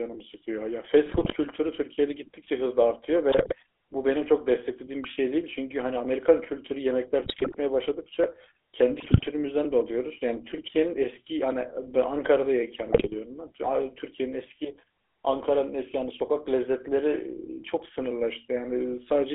canımı sıkıyor. Ya fast food kültürü Türkiye'de gittikçe hızla artıyor ve bu benim çok desteklediğim bir şey değil. Çünkü hani Amerikan kültürü yemekler tüketmeye başladıkça kendi kültürümüzden de oluyoruz. Yani Türkiye'nin eski hani ben Ankara'da ikamet ediyorum ben. A- Türkiye'nin eski Ankara'nın eski yani sokak lezzetleri e, çok sınırlaştı. Yani sadece